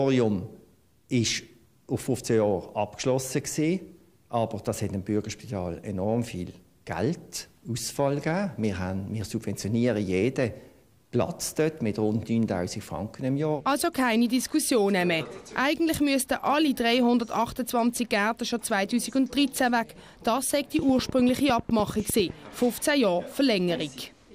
ist auf 15 Jahre abgeschlossen aber das hat dem Bürgerspital enorm viel Geld gegeben. Wir, haben, wir subventionieren jeden Platz dort mit rund 9000 Franken im Jahr. Also keine Diskussionen mehr. Eigentlich müssten alle 328 Gärten schon 2013 weg. Das sagt die ursprüngliche Abmachung. 15 Jahre Verlängerung.